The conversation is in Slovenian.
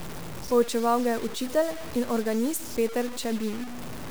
Poučeval ga je učitelj in organist Peter Čebin.